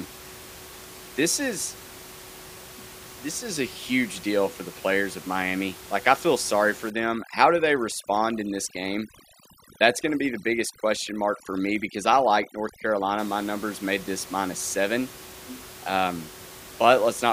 This is this is a huge deal for the players of Miami. Like I feel sorry for them. How do they respond in this game? That's going to be the biggest question mark for me because I like North Carolina. My numbers made this minus seven. Um, but let's not